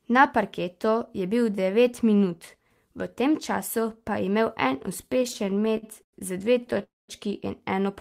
Na parketu je bil devet minut, v tem času pa imel en uspešen met za dve točki in eno